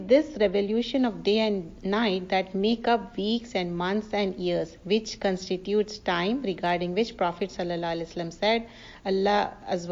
this revolution of day and night that make up weeks and months and years, which constitutes time regarding which Prophet ﷺ said, Allah